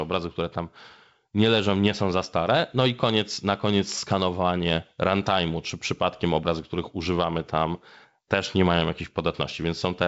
obrazów, które tam nie leżą, nie są za stare. No i koniec, na koniec skanowanie runtime'u, czy przypadkiem obrazy, których używamy tam też nie mają jakiejś podatności, więc są te